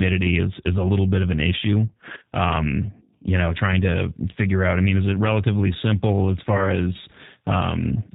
humidity is is a little bit of an issue. Um, you know, trying to figure out. I mean, is it relatively simple as far as um,